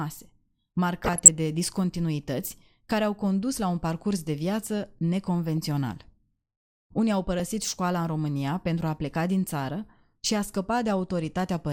marcate de discontinuități care au condus la un parcurs de viață neconvențional. Unii au părăsit școala în România pentru a pleca din țară și a scăpa de autoritatea